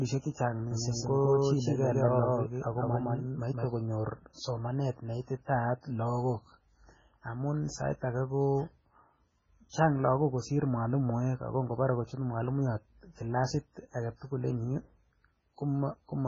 chechang missing ko chilegei logbook ako moite konyoor somanet neititaat lagook. Amun Sait age ko chang lagook kosiir mwalimuek ,ak ingobore kochut mwalimuyoot kilasit agetugul en yuh,